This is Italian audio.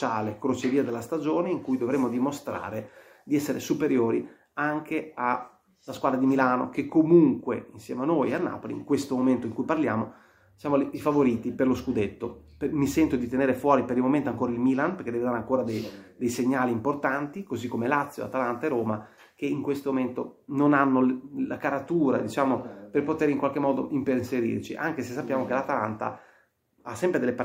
cruciale, crocevia della stagione, in cui dovremo dimostrare di essere superiori anche alla squadra di Milano, che comunque, insieme a noi e a Napoli, in questo momento in cui parliamo, siamo i favoriti per lo scudetto. mi sento di tenere fuori per il momento ancora il Milan, perché deve dare ancora dei, dei segnali importanti, così come Lazio, Atalanta e Roma, che in questo momento non hanno la caratura, diciamo, per poter in qualche modo impensierirci, anche se sappiamo che l'Atalanta ha sempre delle